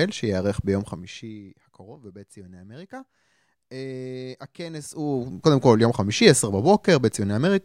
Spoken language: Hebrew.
שייארך ביום חמישי הקרוב בבית ציוני אמריקה. אה, הכנס הוא, קודם כל, יום חמישי, עשר בבוקר, בציוני אמריקה,